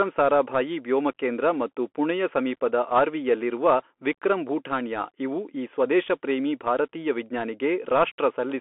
ಸಾರಾಭಾಯಿ ವ್ಯೋಮಕೇಂದ್ರ ಮತ್ತು ಪುಣೆಯ ಸಮೀಪದ ಆರ್ವಿಯಲ್ಲಿರುವ ವಿಕ್ರಮ್ ಭೂಠಾಣ್ಯ ಇವು ಈ ಸ್ವದೇಶಪ್ರೇಮೀ ಭಾರತೀಯ ವಿಜ್ಞಾನಿಗೆ ರಾಷ್ಟ್ರ